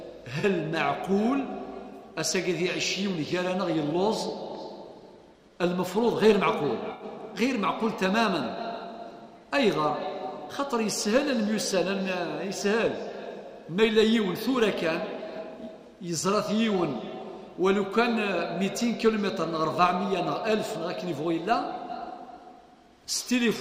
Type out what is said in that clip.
هل معقول أساقذي عشيون يالانا غير اللوز المفروض غير معقول غير معقول تماما أي غار خاطر يسهل الميسان يسهل ما الا يون ثوره كان يزرث يون ولو كان 200 كيلومتر 400 نغ 1000 نغ كي يبغي لا